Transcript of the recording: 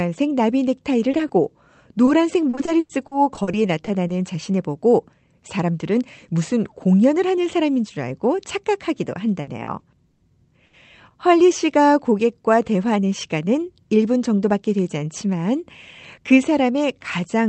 노란색 나비 넥타이를 하고 노란색 모자를 쓰고 거리에 나타나는 자신을 보고 사람들은 무슨 공연을 하는 사람인 줄 알고 착각하기도 한다네요. 헐리 씨가 고객과 대화하는 시간은 1분 정도밖에 되지 않지만 그 사람의 가장